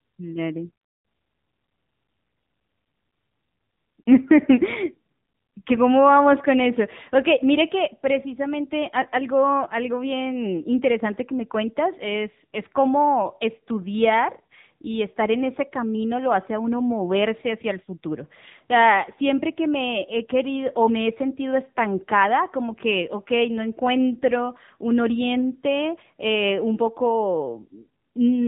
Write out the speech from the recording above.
claro. ¿Que cómo vamos con eso? Ok, mire que precisamente a- algo, algo bien interesante que me cuentas es, es cómo estudiar y estar en ese camino lo hace a uno moverse hacia el futuro. O sea, siempre que me he querido o me he sentido estancada, como que, ok, no encuentro un oriente eh, un poco mm,